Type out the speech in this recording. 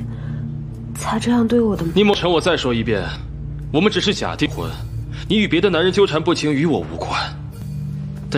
才这样对我的。宁莫尘，我再说一遍，我们只是假订婚，你与别的男人纠缠不清与我无关。但